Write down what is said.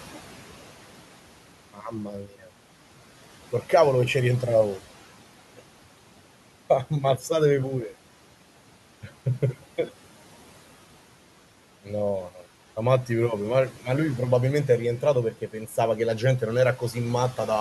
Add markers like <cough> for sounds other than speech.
Mamma mia. Col cavolo che ci rientravo. <laughs> Ammazzatevi pure. <laughs> No, no. Amatti proprio. Ma, ma lui probabilmente è rientrato perché pensava che la gente non era così matta da